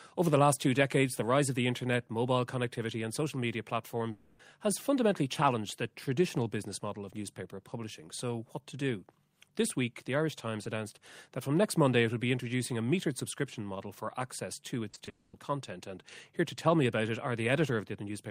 Over the last two decades, the rise of the internet, mobile connectivity, and social media platforms has fundamentally challenged the traditional business model of newspaper publishing. So, what to do? This week, the Irish Times announced that from next Monday it would be introducing a metered subscription model for access to its digital content. And here to tell me about it are the editor of the newspaper,